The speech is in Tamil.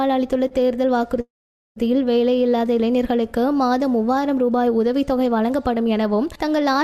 அளித்துள்ள தேர்தல் வாக்குறுதியில் வேலை இல்லாத இளைஞர்களுக்கு மாதம் மூவாயிரம் ரூபாய் உதவித்தொகை வழங்கப்படும் எனவும் தங்கள்